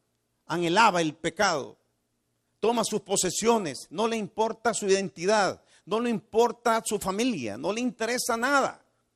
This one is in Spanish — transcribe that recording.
anhelaba el pecado. Toma sus posesiones, no le importa su identidad, no le importa su familia, no le interesa nada.